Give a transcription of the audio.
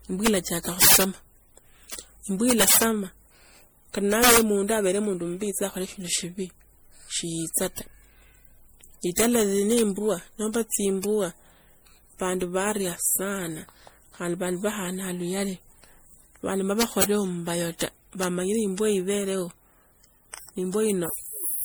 imbwa ila chakha kutsama. kata abe mundu mublii sa aleba ta. litala lili ne imbwa e naye. no ili mundu mcheni no ili mundu uichile makhuwa mabili muitala imbwa ila manya sa so ili nende makhuwa malayi ta. No ili muitala adafu mundu mubhi abhine imbwa